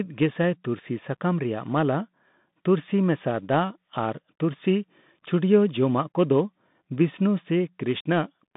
ᱜᱮᱥᱟᱭ ᱛᱩᱨᱥᱤ ᱥᱟᱠᱟᱢ ᱨᱮᱭᱟᱜ ᱢᱟᱞᱟ, ᱛᱩᱨᱥᱤ ᱢᱮᱥᱟ ᱫᱟᱜ ᱟᱨ ᱛᱩᱨᱥᱤ ᱪᱷᱩᱲᱭᱟᱹᱣ ᱡᱚᱢᱟᱜ ᱠᱚᱫᱚ ᱵᱤᱥᱱᱩ ᱥᱮ ᱠᱨᱤᱥᱱᱚ ᱟᱜ